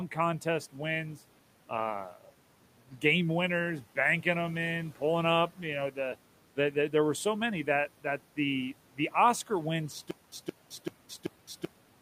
contest wins, uh, game winners, banking them in, pulling up. You know the that the, there were so many that that the the Oscar win stood